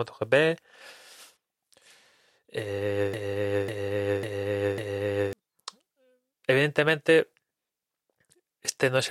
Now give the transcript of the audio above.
MotoGP. Eh, Evidentemente, este no es